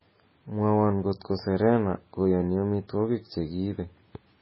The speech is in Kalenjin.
mwowon kotko serena koyoni omitwogik chegiibe